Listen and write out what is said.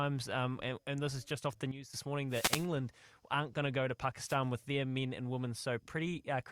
times. Um, and, and this is just off the news this morning that England aren't going to go to Pakistan with their men and women. So pretty uh,